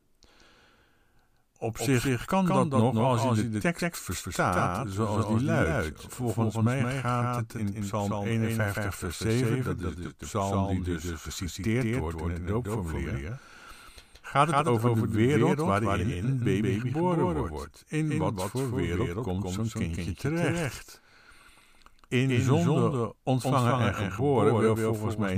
Op zich kan dat nog als je de tekst verstaat zoals die luidt. Volgens mij gaat het in Psalm 51, vers 7, dat is de psalm die dus geciteerd wordt in het doopformulier gaat het over de wereld waarin een baby geboren wordt. In wat voor wereld komt zo'n kindje terecht? In zonde ontvangen en geboren wil volgens